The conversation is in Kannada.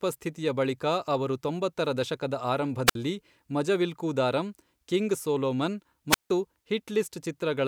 ಅನುಪಸ್ಥಿತಿಯ ಬಳಿಕ ಅವರು ತೊಂಬತ್ತರ ದಶಕದ ಆರಂಭದಲ್ಲಿ, ಮಜವಿಲ್ಕೂದಾರಂ, ಕಿಂಗ್ ಸೊಲೊಮನ್, ಹಿಟ್ಲಿಸ್ಟ್, ಚಿತ್ರಗಳಲ್ಲಿ